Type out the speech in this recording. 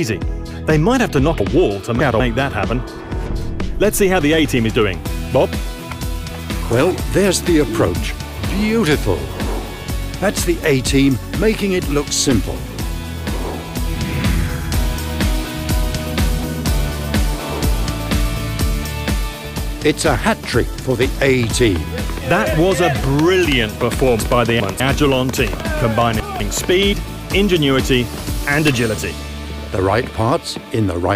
easy. They might have to knock out a wall to make that happen. Let's see how the A-team is doing. Bob, well, there's the approach. Beautiful. That's the A-team making it look simple. It's a hat trick for the A team. That was a brilliant performance by the Agilon team, combining speed, ingenuity, and agility. The right parts in the right